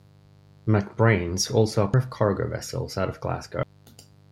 MacBrayne's also of cargo vessels out of Glasgow.